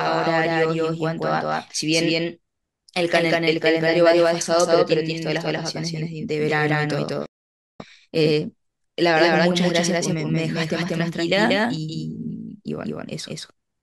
a horarios y en cuanto a, si bien el, canel- el calendario va desfasado, pero tienen esto de las vacaciones de, de verano y todo. Eh, la verdad que muchas gracias porque me, me dejaste más tranquila y, y bueno, eso.